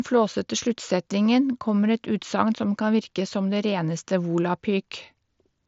flåsete sluttsetningen, kommer et utsagn som kan virke som det reneste volapyk.